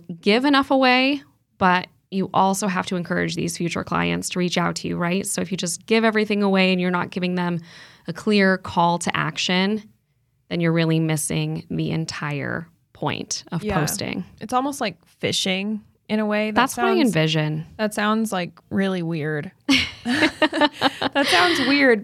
give enough away but you also have to encourage these future clients to reach out to you, right? So if you just give everything away and you're not giving them a clear call to action, then you're really missing the entire point of yeah. posting. It's almost like fishing in a way. That That's sounds, what I envision. That sounds like really weird. that sounds weird,